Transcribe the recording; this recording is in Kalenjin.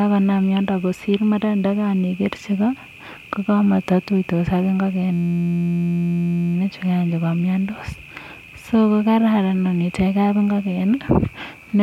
kaa kosir kokakekerchi koo komatiyos ak ngokaik choto che kamyandos so kokararan